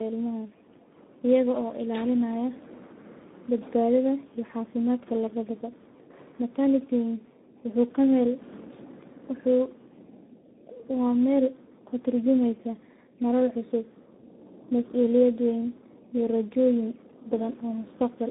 ilmaha, iyaga oo ilaalinaya badbaadada iyo caafimaadka labadaba. Maternity wing-ku waa meel ka turjumaysa nolol cusub, mas’uuliyad weyn, iyo rajooyin badan oo mustaqbal